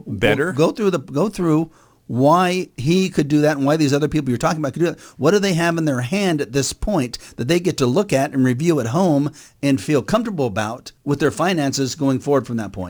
better? Well, go through the go through why he could do that and why these other people you're talking about could do that. What do they have in their hand at this point that they get to look at and review at home and feel comfortable about with their finances going forward from that point?